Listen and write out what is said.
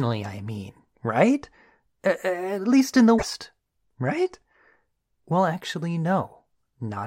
I mean, right? A- at least in the West, right? Well, actually, no, not